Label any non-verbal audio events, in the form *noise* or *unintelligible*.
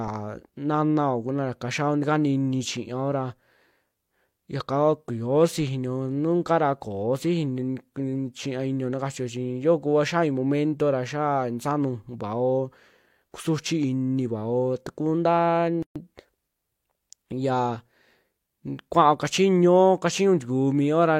naanao kuna ika kixaao ntakanini chiñao ra, yaka kua ko'o yoo sixi inio nunca ra ko'o siji inikki *unintelligible* chiiña inio naa kachio chii yo'o kua xiaa i'i momento ra, xia ntasaja nujuvao, kusuchi iniivao takuu ntaa n *unintelligible* yaa kuaao kachiñoo, kachiñuu ntikuu mioo ra